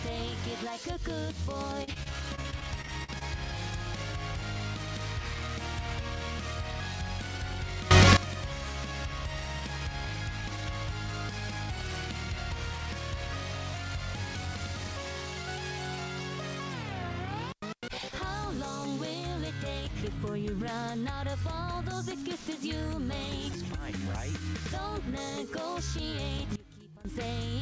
take it like a good boy. before you run out of all those excuses you make. It's fine, right? Don't negotiate. You keep on saying